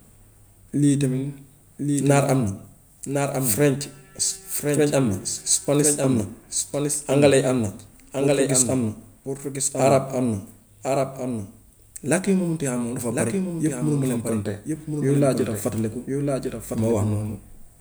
lii tamit naar am na, french french am na, spanish am na, anglais yi am na, portuguese am na, arabe am na, làkk yu ma mun ti xam moom dafa bari, yëpp munama leen compté, yooyu laa jot a fàttaliku